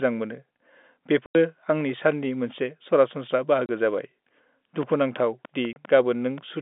मोजां मोनो, बेफोरो आंनि साननि मोनसे सरासनस्रा बाहागो जाबाय। दुखु नांथाव दि गाबोन नों